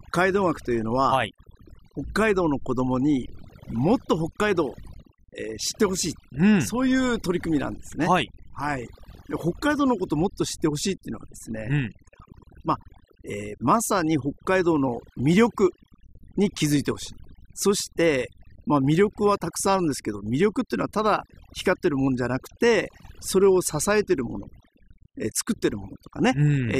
海道学というのは、はい、北海道の子供にもっと北海道、えー、知ってほしい、うん、そういう取り組みなんですね。はい、はいで北海道のこともっと知ってほしいっていうのはですね、うん、あのまあ、えー、まさに北海道の魅力に気づいてほしいそして、まあ、魅力はたくさんあるんですけど魅力っていうのはただ光ってるもんじゃなくてそれを支えてるもの、えー、作ってるものとかね、うん、え